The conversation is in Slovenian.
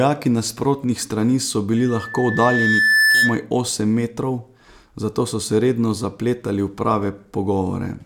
Vojaki nasprotnih strani so bili lahko oddaljeni komaj osem metrov, zato so se redno zapletali v prave pogovore.